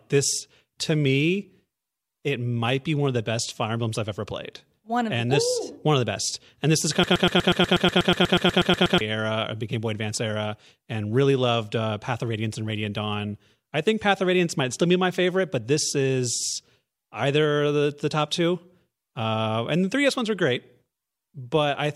this. To me, it might be one of the best Fire Emblems I've ever played. One of and the, this ooh. one of the best. And this is coming era, or uh, Game Boy Advance era, and really loved uh, Path of Radiance and Radiant Dawn. I think Path of Radiance might still be my favorite, but this is either the, the top two. Uh, and the 3DS ones were great, but I